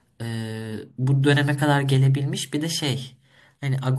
e, bu döneme kadar gelebilmiş. Bir de şey hani